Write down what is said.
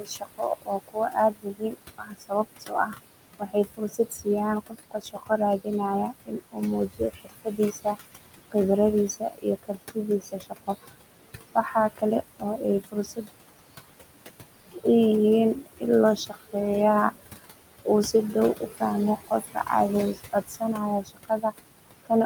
shaqo waa kuwo aad muhiim u ah sababtoo ah waxay fursad siiyaan qofka shaqo raadinaya in uu muujiyo xirfadiisa, khibradiisa, iyo kartidiisa shaqo. Waxa kale oo ay fursad u yihiin in loo shaqeeyaha uu si dhow u fahmo qofka codsanaya shaqada kana